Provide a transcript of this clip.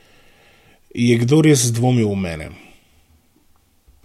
Je kdo res dvomil v mene?